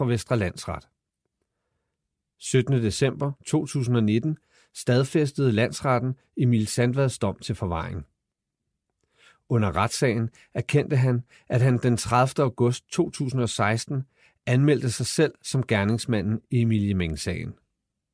Vestre Landsret. 17. december 2019 stadfæstede landsretten Emil Sandvads dom til forvaring. Under retssagen erkendte han, at han den 30. august 2016 anmeldte sig selv som gerningsmanden i Emilie Meng-sagen.